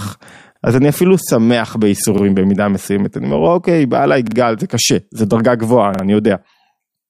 אז אני אפילו שמח בייסורים במידה מסוימת. אני אומר, אוקיי, בא עליי גל, זה קשה, זה דרגה גבוהה, אני יודע.